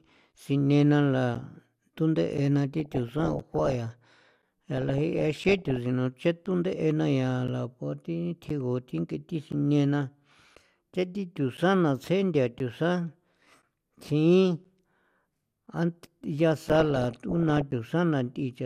sinena la tunde'e na thi thusan juan yaa yaala jeo thi sethu xi icha tunde'e na yaala pue thi tjigu thi ng'ethe sinena cha thi thusan na tsje nthia thusan thjin an yasala ju naa thusan na thi